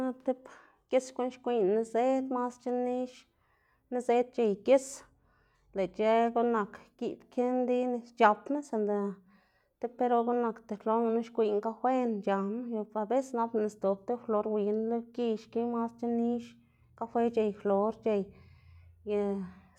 tib gis guꞌn xgwiyꞌná nizëd, masc̲h̲a nix nizëd c̲h̲ey gis, lëꞌ ic̲h̲ë guꞌn nak giꞌb ki nli c̲h̲apnu, sinda tib perol guꞌn nak teflón gunu xgwiꞌyná kafena c̲h̲aná, abecés nap lëꞌná sdzob ti flor win lo gi xki masc̲h̲a nix kafe c̲h̲ey flor c̲h̲ey ye